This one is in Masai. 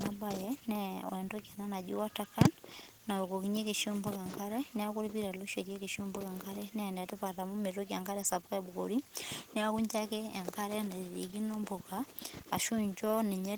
ena mbae nee entoki ena naaji water can nawokokinyieki oshi mbuka enkare neeku orpira ele oishorieki mbuka enkare naa enetipat amu mitoki enkare sapuk aibukori neeku enjoy ake enkare nairirikino mbuka ashu injo